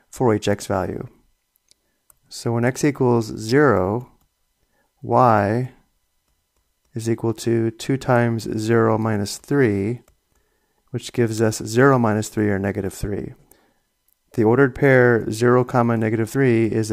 for each x value. So when x equals 0, y is equal to 2 times 0 minus 3, which gives us 0 minus 3 or negative 3. The ordered pair 0 comma negative 3 is